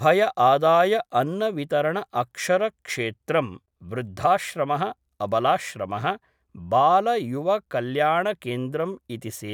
आरोग्यअभयआदायअन्नवितरणअक्षरक्षेत्रं वृद्धाश्रमः अबलाश्रमः बालयुवकल्याणकेन्द्रम् इति